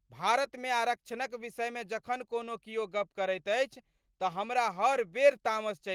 भारतमे आरक्षणक विषयमे जखन कोनो किओ गप करैत अछि तऽ हमरा हर बेर तामस